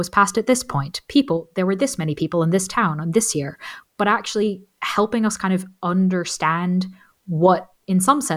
was passed at this point. People, there were this many people in this town on this year, but actually helping us kind of understand what, in some